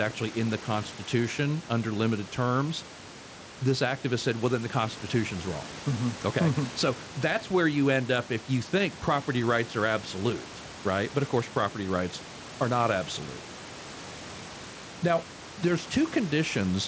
actually in the constitution under limited terms this activist said, well, then the Constitution's wrong. Mm-hmm. Okay. Mm-hmm. So that's where you end up if you think property rights are absolute, right? But of course, property rights are not absolute. Now, there's two conditions